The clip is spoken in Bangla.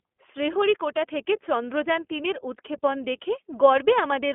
শ্রীহরিকোটা থেকে চন্দ্রযান তিনের উৎক্ষেপণ দেখে গর্বে আমাদের